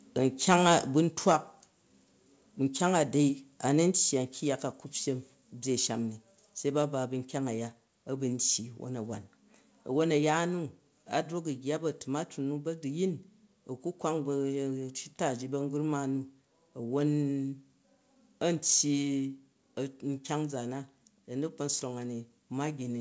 Nkyang a bu ntwak, nkyang a tei a ni tyyi an kyayya na ku byyi sham ni, ba ba bu nkyang uya a̱ bu n tyyi a̱wwon a̱ wan. Wwon a̱yaan nu, a̱ drok u̱ yya bu tunertur niu ba du̱ yin, u kwap bu shitaa ji bu du̱ yin, u kwai bu shitaa ji a̱gu̱rma nu, wwon antyyi nkyang nzaan a da̱ ni du̱. Kponswrong a ba ama gyi nu,